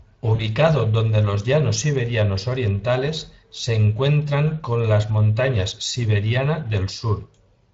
Ubicado donde los llanos siberianos orientales se encuentran con las montañas siberiana del sur.